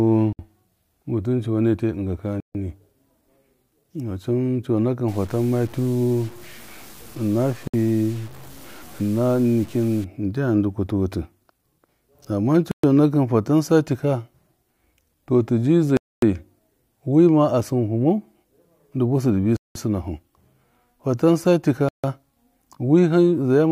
mɨntuna mane tiye dɨnga kami demacɨn cɔnakɨn fadamma tiyu ɨna fi ɨna tnnikin ndɨ kutɨ wutɨ amman cɔnakɨn fatansa tika tɔ tiji zai wima a sɨnfu mau dɨ busɨ dɨbi sɨnafu, fatansa tika wihame zhayama